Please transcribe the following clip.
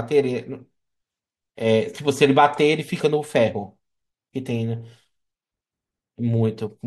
baterem. É, tipo, se ele bater, ele fica no ferro. Que tem, né? Muito,